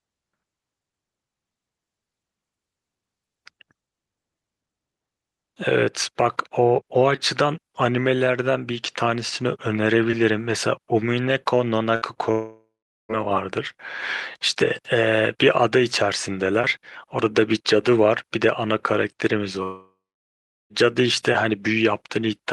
Evet bak o o açıdan animelerden bir iki tanesini önerebilirim. Mesela Umineko no Koroni vardır. İşte eee, bir ada içerisindeler. Orada bir cadı var. Bir de ana karakterimiz cadı işte hani büyü yaptığını iddia